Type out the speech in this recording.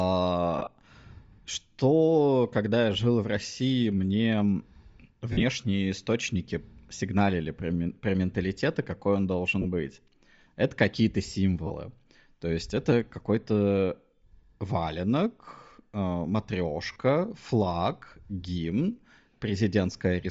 А, что, когда я жил в России, мне внешние источники сигналили про, про менталитеты, какой он должен быть. Это какие-то символы. То есть это какой-то валенок, Э, матрешка, флаг, гимн, президентская